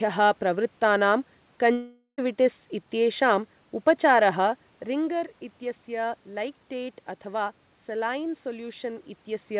प्रवृत्तानां कञ्जङ्क्टिविटिस् इत्येषाम् उपचारः रिङ्गर् इत्यस्य लैक्टेट् अथवा सलायिन् सोल्यूशन् इत्यस्य